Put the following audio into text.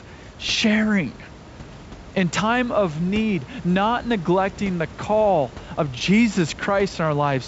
sharing. In time of need, not neglecting the call of Jesus Christ in our lives